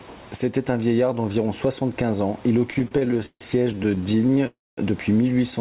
C'était un vieillard d'environ soixante-quinze ans, il occupait le siège de Digne depuis mille huit cent